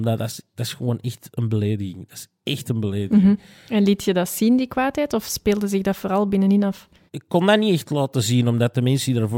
Omdat dat is, dat is gewoon echt een belediging. Dat is echt een belediging. Mhm. En liet je dat zien, die kwaadheid, of speelde zich dat vooral binnenin af? Ik kon dat niet echt laten zien, omdat de mensen die daarvoor